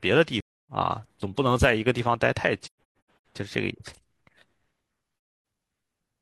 别的地啊，总不能在一个地方待太久，就是这个意思。